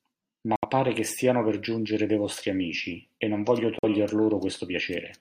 Ma pare che stiano per giungere de' vostri amici e non voglio toglier loro questo piacere.